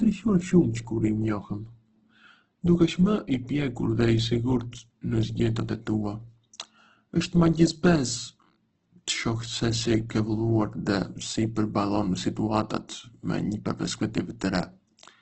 ndryshuar shumë çë kur u njohëm... dukesh më i pjekur dhe i sigurt në zgjedhjet e tua. Është magjepsëse të shoh sesi ke evoluar dhe si i përballon situatat me një perspektivë të re.